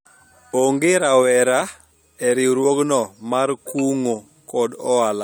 onge rawera e riwruogno mar kungo kod hola